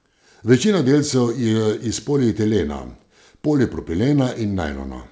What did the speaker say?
Večina delcev je iz polietilena, polipropilena in najlona.